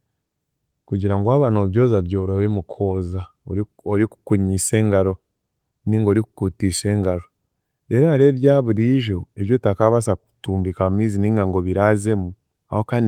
kugira ngu waaba noobyoza byorobe mukwozya oriku orikukunyisa engaro ninga orikukuutiisa engaro. Reero hariho ebyaburiijo ebyotakaabaasa kutumbika mumiizi ninga ng'obiraazemu ahokuba